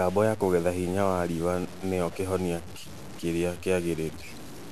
Mĩtambo ya kũgetha hinya wa riũa nĩyo kĩhonia kĩrĩa kĩagĩrĩru